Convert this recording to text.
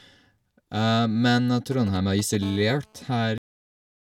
Men Trondheim er isolert her Trøndelag.